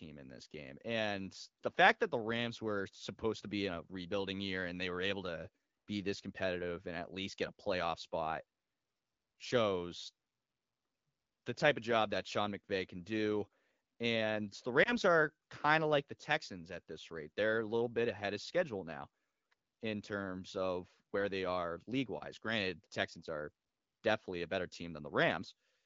team in this game. And the fact that the Rams were supposed to be in a rebuilding year and they were able to be this competitive and at least get a playoff spot shows the type of job that Sean McVay can do. And the Rams are kind of like the Texans at this rate. They're a little bit ahead of schedule now in terms of where they are league wise. Granted, the Texans are definitely a better team than the Rams,